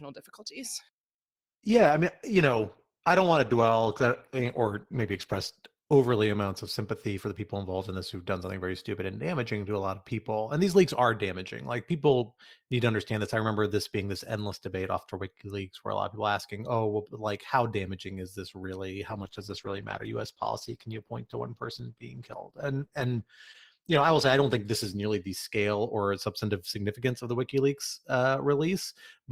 difficulties. Yeah. I mean, you know, I don't want to dwell eh, or maybe express overly amounts of sympathy for the people involved in this who've done something very stupid and damaging to a lot of people. And these leaks are damaging. Like people need to understand this. I remember this being this endless debate after WikiLeaks where a lot of people asking, "Oh, well, like how damaging is this really? How much does this really matter? US policy, can you point to one person being killed?" And and you know, I will say I don't think this is nearly the scale or substantive significance of the WikiLeaks uh, release,